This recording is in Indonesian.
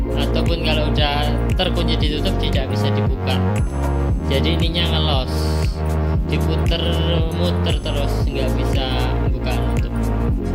Ataupun kalau udah terkunci ditutup tidak bisa dibuka Jadi ininya ngelos Diputer muter terus nggak bisa